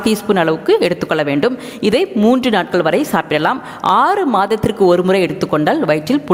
teaspoon அளவுக்கு எடுத்துக்கொள்ள வேண்டும் இதை மூன்று நாட்கள் வரை சாப்பிடலாம் ஆறு மாதத்திற்கு ஒரு முறை எடுத்துக்கொண்டால் வயிற்றில்